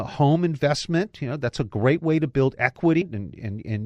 home investment, you know, that's a great way to build equity and and, and